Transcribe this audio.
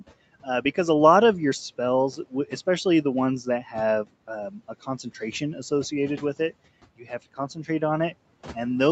uh, because a lot of your spells, especially the ones that have um, a concentration associated with it, you have to concentrate on it, and